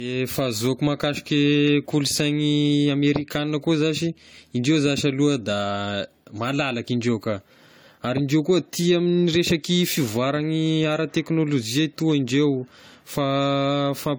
Ny fahazoko mahakasiky kolonsain'ny amerikana koa zashy, indreo zashy aloha da malalaky indreo ka, ary indreo ko tia amin'ny resaky fivoaran'ny ara teknôlojia toa ndreo, fa-